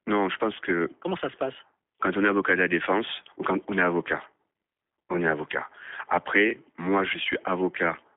Non, je pense que. Comment ça se passe Quand on est avocat de la défense ou quand on est avocat, on est avocat. Après, moi, je suis avocat